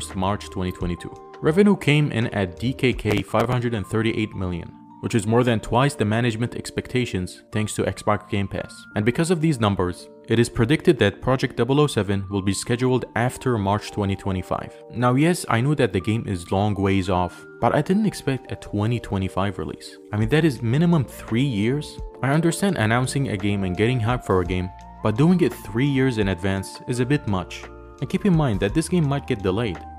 March 2022. Revenue came in at DKK 538 million, which is more than twice the management expectations thanks to Xbox Game Pass. And because of these numbers, it is predicted that Project 007 will be scheduled after March 2025. Now yes, I know that the game is long ways off, but I didn't expect a 2025 release. I mean that is minimum 3 years? I understand announcing a game and getting hype for a game, but doing it 3 years in advance is a bit much. And keep in mind that this game might get delayed.